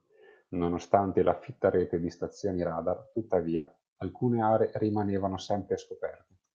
Nonostante la fitta rete di stazioni radar, tuttavia, alcune aree rimanevano sempre scoperte.